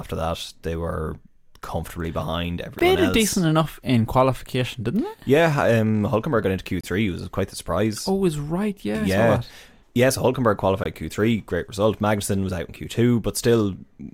after that. They were comfortably behind everyone. They did else. decent enough in qualification, didn't they? Yeah, um, Hulkenberg got into Q three. It was quite the surprise. Oh, was right. Yeah, yeah yes, Hulkenberg qualified Q3, great result. Magnussen was out in Q2, but still